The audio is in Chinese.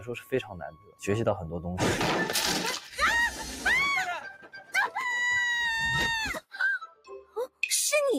说是非常难得，学习到很多东西。啊 是